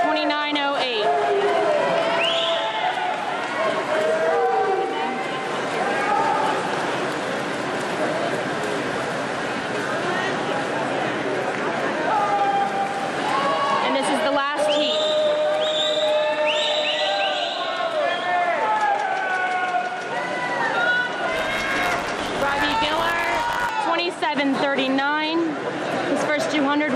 147.39. His first 200,